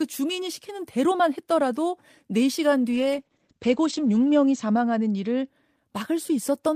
주민이 시키는 대로만 했더라도 4시간 뒤에 156명이 사망하는 일을 막을 수 있었던